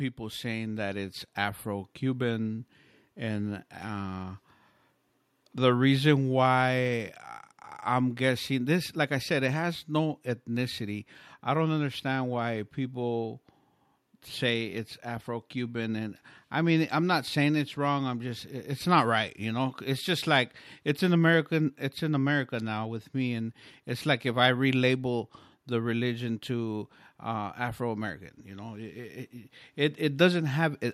people saying that it's Afro-Cuban, and uh, the reason why I'm guessing this, like I said, it has no ethnicity. I don't understand why people say it's Afro-Cuban, and I mean, I'm not saying it's wrong. I'm just, it's not right, you know. It's just like it's in American, it's in America now with me, and it's like if I relabel the religion to uh, Afro-American, you know, it it, it, doesn't have